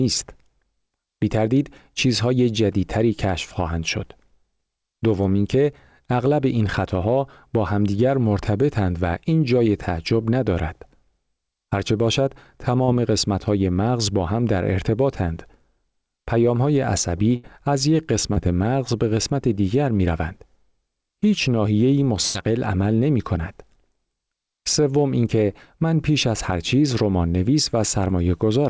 نیست. بی تردید چیزهای جدیدتری کشف خواهند شد. دوم اینکه اغلب این خطاها با همدیگر مرتبطند و این جای تعجب ندارد. هرچه باشد تمام قسمتهای مغز با هم در ارتباطند. پیامهای عصبی از یک قسمت مغز به قسمت دیگر می روند. هیچ ناحیه‌ای مستقل عمل نمی کند. سوم اینکه من پیش از هر چیز رمان نویس و سرمایه گذارم.